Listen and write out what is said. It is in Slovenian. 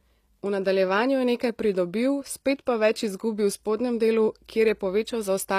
V nadaljevanju je nekaj pridobil, spet pa več izgubil v spodnjem delu, kjer je povečal zaostanek